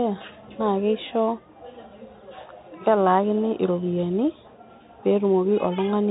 naa keisho kelaakini iropiyiani peetumoki oltung'ani